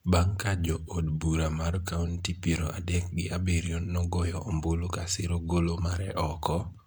bang� ka jo od bura mar kaonti piero adek gi abiriyo nogoyo ombulu ka siro golo mare oko,